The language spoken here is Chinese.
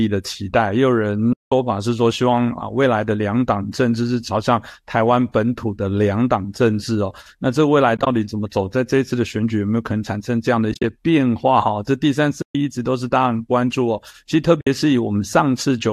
力的期待，也有人说法是说，希望啊未来的两党政治是朝向台湾本土的两党政治哦。那这未来到底怎么走？在这一次的选举有没有可能产生这样的一些变化？哈，这第三势力一直都是大家很关注哦。其实特别是以我们上次九